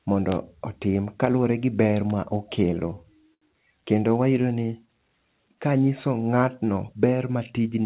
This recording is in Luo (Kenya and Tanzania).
mondo otim kaluwore gi ber ma okelo. Kendo wayudo ni kanyiso ng'atno ber ma tijni